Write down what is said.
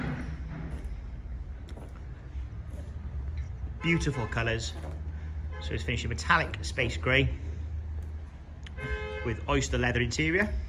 Beautiful colours. So it's finished in metallic space grey with oyster leather interior.